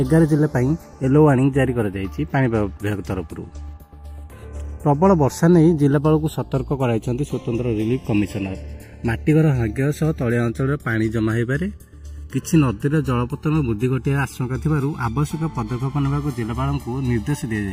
ଏଗାର ଜିଲ୍ଲା ପାଇଁ ୟେଲୋ ୱାର୍ଣ୍ଣିଂ ଜାରି କରାଯାଇଛି ପାଣିପାଗ ବିଭାଗ ତରଫରୁ ପ୍ରବଳ ବର୍ଷା ନେଇ ଜିଲ୍ଲାପାଳକୁ ସତର୍କ କରାଇଛନ୍ତି ସ୍ୱତନ୍ତ୍ର ରିଲିଫ୍ କମିଶନର ମାଟିଘର ହାଙ୍ଗିବା ସହ ତଳିଆ ଅଞ୍ଚଳରେ ପାଣି ଜମା ହେବାରେ କିଛି ନଦୀରେ ଜଳପତନ ବୃଦ୍ଧି ଘଟିବା ଆଶଙ୍କା ଥିବାରୁ ଆବଶ୍ୟକ ପଦକ୍ଷେପ ନେବାକୁ ଜିଲ୍ଲାପାଳଙ୍କୁ ନିର୍ଦ୍ଦେଶ ଦିଆଯାଇଛି